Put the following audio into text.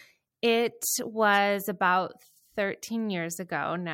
it was about 13 years ago